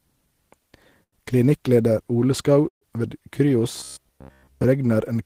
Klinikkleder Ole Schou ved Cryos beregner en